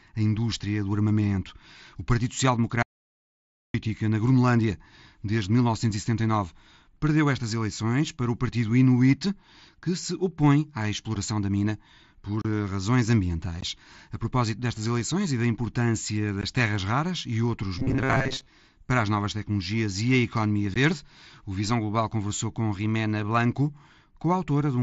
a indústria do armamento. O Partido Social Democrata, política na Groenlândia desde 1979, perdeu estas eleições para o partido Inuit, que se opõe à exploração da mina por eh, razões ambientais. A propósito destas eleições e da importância das terras raras e outros minerais para as novas tecnologias e a economia verde. O Visão Global conversou com Rimena Blanco, coautora de um